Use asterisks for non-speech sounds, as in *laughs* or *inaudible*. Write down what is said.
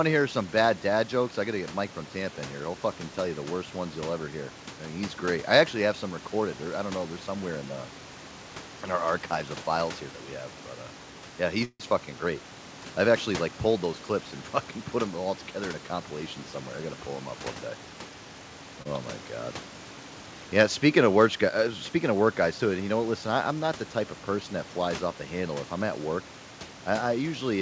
to hear some bad dad jokes, I got to get Mike from Tampa in here. He'll fucking tell you the worst ones you'll ever hear. I mean, he's great. I actually have some recorded. There, I don't know. They're somewhere in the uh, in our archives of files here that we have. But uh, yeah, he's fucking great. I've actually like pulled those clips and *laughs* fucking put them all together in a compilation somewhere. I got to pull them up one day. Oh my god. Yeah, speaking of work, guys, uh, speaking of work guys too, and you know what? Listen, I, am not the type of person that flies off the handle. If I'm at work, I, I usually